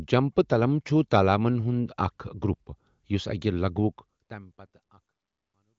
جھمپہ تلم چھُ تالامن ہُنٛد اکھ گروپ یُس اکہِ لغوُک تٔمہِ پتہٕ اکہِ